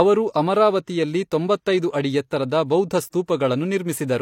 ಅವರು ಅಮರಾವತಿಯಲ್ಲಿ ತೊಂಬತ್ತೈದು ಅಡಿ ಎತ್ತರದ ಬೌದ್ಧ ಸ್ತೂಪಗಳನ್ನು ನಿರ್ಮಿಸಿದರು.